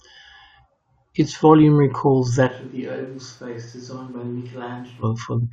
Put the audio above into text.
Its volume recalls that of the oval space designed by Michelangelo for the